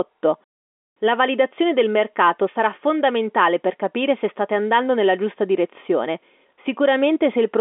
prodotto. La validazione del mercato sarà fondamentale per capire se state andando nella giusta direzione. Sicuramente se il